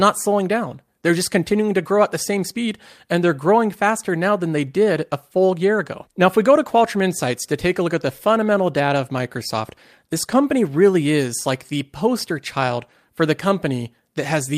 not slowing down. They're just continuing to grow at the same speed, and they're growing faster now than they did a full year ago. Now, if we go to Qualtrim Insights to take a look at the fundamental data of Microsoft, this company really is like the poster child for the company that has the